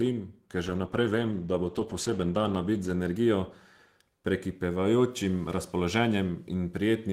ker že vnaprej vem, da bo to poseben dan, nabit z energijo, prekipevajočim razpoloženjem in prijetnimi